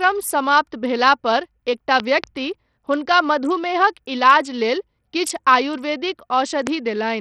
समाप्त भेलापर, एकटा व्यक्ति, हुनका मधुमेहक इलाज लेल, किछु आयुर्वेदिक औषधि देलनि।